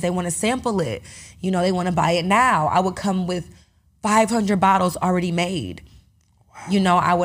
They wanna sample it, you know, they wanna buy it now. I would come with 500 bottles already made. Wow. You know, I would